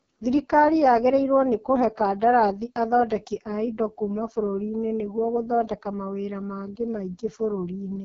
Thirikari yagĩrĩirwo nĩ kũhe kandarathi athondeki a indo kuma bũrũri-inĩ nĩguo gũthondeka mawĩra mangĩ maingĩ bũrũri-inĩ